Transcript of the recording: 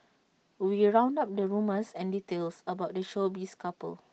we round up the rumours and details about the showbiz couple